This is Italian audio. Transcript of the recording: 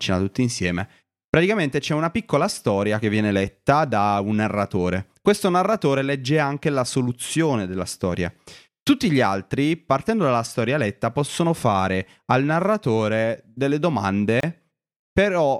cena tutti insieme. Praticamente c'è una piccola storia che viene letta da un narratore. Questo narratore legge anche la soluzione della storia. Tutti gli altri, partendo dalla storia letta, possono fare al narratore delle domande, però